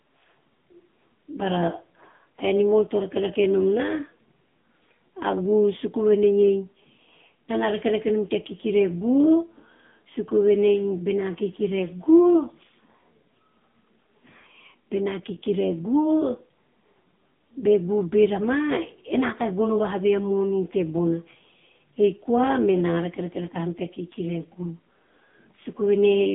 Bara a animol to rakerake nom na a gu`u suku vene iei ena na rakerake nom tea kikira e gu`u suku venei bena kikira e gu`u- bene kikira e gu`u, be gu`u bera ma ena kahi gono voha ve a moni tebona. Ei koa mena rakerake rakohanom tea kakira e gu`u suku venei